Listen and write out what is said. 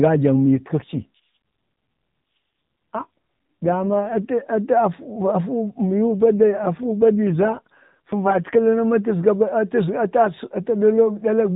dəgaŋ mijkikci gamaatu badai miiwu badai, afu budi za fəvatkalana mama atəzga atazga atazga atiyii